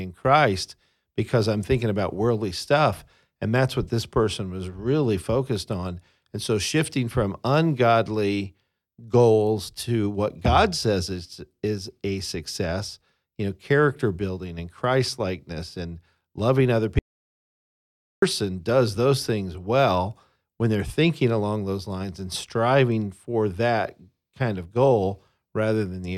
in Christ because I'm thinking about worldly stuff and that's what this person was really focused on. And so shifting from ungodly goals to what God says is, is a success, you know, character building and Christ likeness and loving other person does those things well when they're thinking along those lines and striving for that kind of goal rather than the